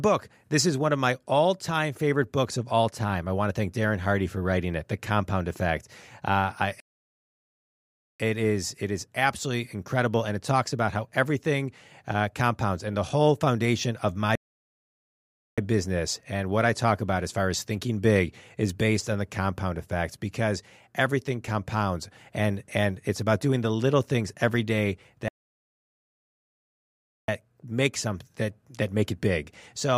book. This is one of my all time favorite books of all time. I want to thank Darren Hardy for writing it, The Compound Effect. Uh, I, it is, it is absolutely incredible. And it talks about how everything uh, compounds and the whole foundation of my business and what I talk about as far as thinking big is based on the compound effect because everything compounds and, and, it's about doing the little things every day that make some that that make it big. So